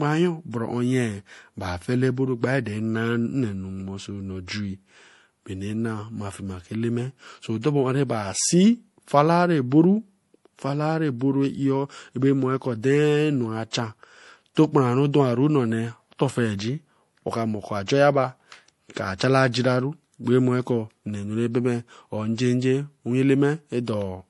onu eja. Benuranar mai fuma oka eleme si falarae eberu, falare bonu ra ko den anu ka chan, okparanru do no nee afeinagee oka mor kor ajeeba kara chala jiraru ra more. Kor nnenu ra beben. or njejen owi elenic ra dor